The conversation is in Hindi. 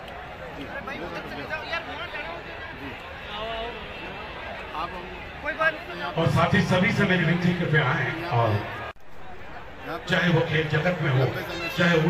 भाई उधर चले जाओ यार यहाँ जाना और साथ ही सभी से मेरी विनती कृपया आए और चाहे वो खेल जगत में हो चाहे